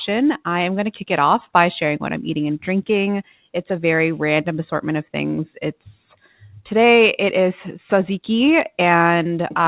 fashion, I am going to kick it off by sharing what I'm eating and drinking. It's a very random assortment of things. It's today it is tzatziki, and